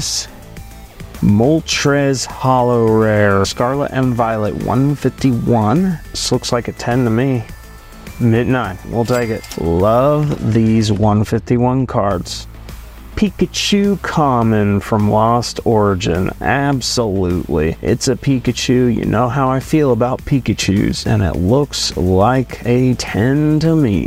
Moltres Hollow Rare, Scarlet and Violet 151. This looks like a 10 to me. Mint 9, we'll take it. Love these 151 cards. Pikachu common from Lost Origin. Absolutely. It's a Pikachu. You know how I feel about Pikachus, and it looks like a 10 to me.